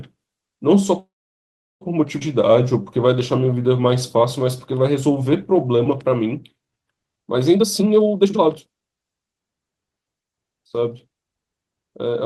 não só por motivo comodidade ou porque vai deixar minha vida mais fácil, mas porque vai resolver problema para mim. Mas ainda assim eu deixo de lado, sabe? É é